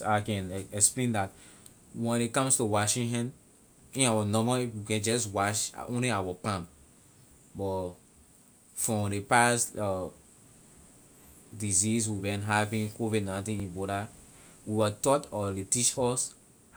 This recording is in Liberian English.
I can explain that when it come to washing hand in our normally we can just wash only our palm but form ley pass disease we been having covid nineteen ebola we was taught or ley teach us